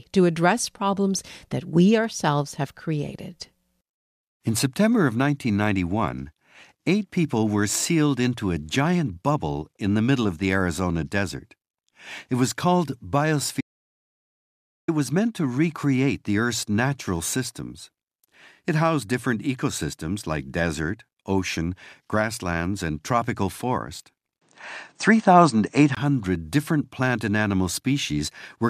to address problems that we ourselves have created. In September of 1991, eight people were sealed into a giant bubble in the middle of the Arizona desert. It was called Biosphere it was meant to recreate the Earth's natural systems. It housed different ecosystems like desert, ocean, grasslands, and tropical forest. 3,800 different plant and animal species were